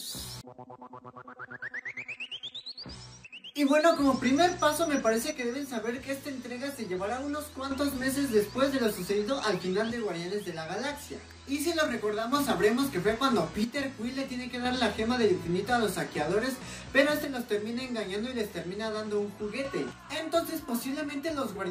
Y bueno, como primer paso me parece que deben saber que esta entrega se llevará unos cuantos meses después de lo sucedido al final de Guardianes de la Galaxia. Y si lo recordamos sabremos que fue cuando Peter Quill le tiene que dar la gema del infinito a los saqueadores, pero este los termina engañando y les termina dando un juguete. Entonces posiblemente los